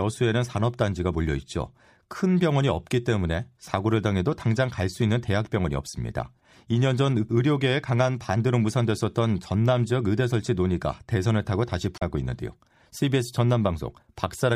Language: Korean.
여수에는 산업단지가 몰려있죠. 큰 병원이 없기 때문에 사고를 당해도 당장 갈 수 있는 대학병원이 없습니다. 2년 전의료계에 강한 반대로 무산됐었던 전남 지역 의대 설치 논의가 대선을 타고 다시 부상하고 있는데요. CBS 전남방송 박사라